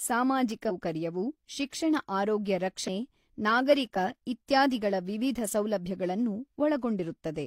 ಸಾಮಾಜಿಕ ಮೂಲಸೌಕರ್ಯವು ಶಿಕ್ಷಣ ಆರೋಗ್ಯ ರಕ್ಷಣೆ ನಾಗರಿಕ ಇತ್ಯಾದಿಗಳ ವಿವಿಧ ಸೌಲಭ್ಯಗಳನ್ನು ಒಳಗೊಂಡಿರುತ್ತದೆ.